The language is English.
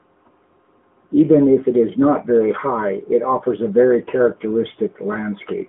Even if it is not very high, it offers a very characteristic landscape.